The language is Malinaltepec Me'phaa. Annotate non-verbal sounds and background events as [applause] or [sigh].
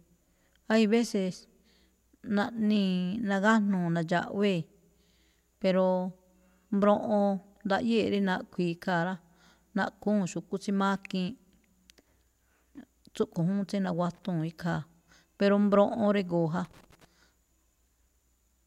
[hesitation] hay veces naꞌnii̱ nagájnuu̱ nadxaꞌwée̱, pero mbroꞌon ndaꞌyée̱ rí naꞌkhui̱i̱ khaa̱ rá, naꞌkhúu̱n xu̱kú tsí mákiin, tsúꞌkho̱ júún tsí naguatuu̱n ikhaa̱, pero mbroꞌon rego̱o̱